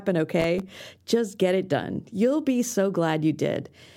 happen, okay? Just get it done. You'll be so glad you did.